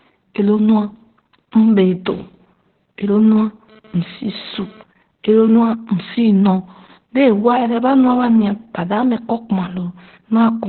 ee lo lua m bee doo ee lo lu a m si su ee lo lu a m si nor bee woa ɛrɛ ba nu a wa nya ba dap mɛ kɔ kunna loo naa kuu